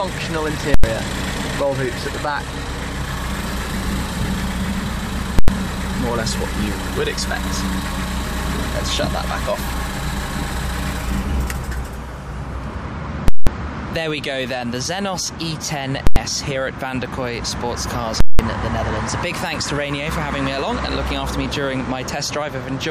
functional interior. Roll hoops at the back. More or less what you would expect. Let's shut that back off. There we go then, the Zenos E10S here at Van der Kooi Sports Cars in the Netherlands. A big thanks to Rainier for having me along and looking after me during my test drive. I've enjoyed